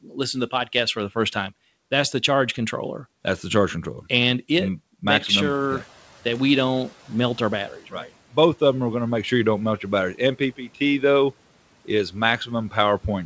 listen to the podcast for the first time, that's the charge controller. That's the charge controller. And it and makes sure yeah. that we don't melt our batteries, right? right. Both of them are going to make sure you don't melt your batteries. MPPT though is maximum power point